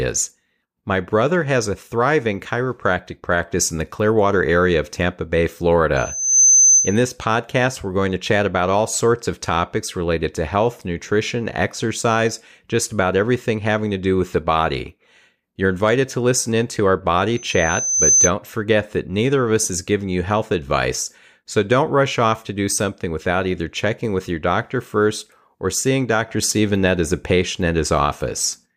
areas. My brother has a thriving chiropractic practice in the Clearwater area of Tampa Bay, Florida. In this podcast, we're going to chat about all sorts of topics related to health, nutrition, exercise, just about everything having to do with the body. You're invited to listen into our body chat, but don't forget that neither of us is giving you health advice. So don't rush off to do something without either checking with your doctor first or seeing Dr. Stephen Nedd as a patient at his office.